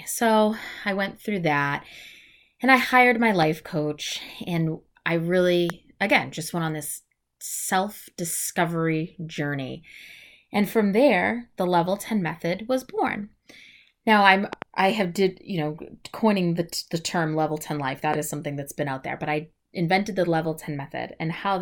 So I went through that and I hired my life coach. And I really, again, just went on this self discovery journey. And from there, the level 10 method was born. Now I'm I have did, you know, coining the the term level 10 life. That is something that's been out there, but I invented the level 10 method and how